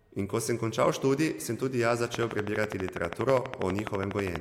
In ko sem končal študij, sem tudi jaz začel prebirati literaturo o njihovem gojenju.